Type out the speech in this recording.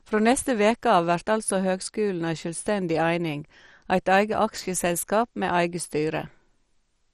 Frå neste veke av vert altså høgskulen ei sjølvstendig eining, eit eige aksjeselskap med eige styre.